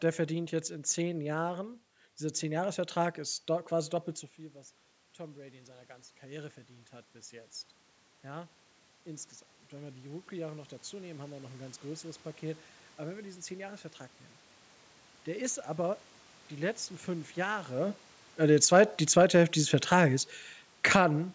der verdient jetzt in zehn Jahren, dieser zehn Jahres Vertrag ist do quasi doppelt so viel, was Tom Brady in seiner ganzen Karriere verdient hat bis jetzt. Ja, insgesamt. Wenn wir die Rookie-Jahre noch dazu nehmen, haben wir noch ein ganz größeres Paket. Aber wenn wir diesen zehn Jahres Vertrag nehmen, der ist aber die letzten fünf Jahre äh, der zweit, die zweite Hälfte dieses Vertrages kann